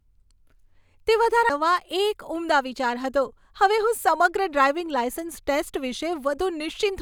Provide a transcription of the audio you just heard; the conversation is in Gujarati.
તે વધારાના મેળવવા એ એક ઉમદા વિચાર હતો! હવે હું સમગ્ર ડ્રાઈવિંગ લાયસન્સ ટેસ્ટ વિશે વધુ નિશ્ચિંત